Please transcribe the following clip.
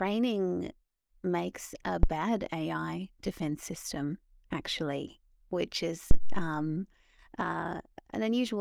training makes a bad AI defense system actually which is um, uh, an unusual